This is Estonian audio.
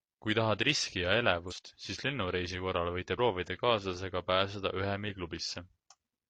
Kui tahad riski ja elevust, siis lennureisi korral võite proovida kaaslasega pääseda ühe miili klubisse.